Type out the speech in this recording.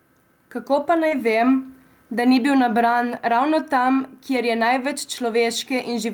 Kako pa naj vem, da ni bil nabran ravno tam, kjer je največ človeške in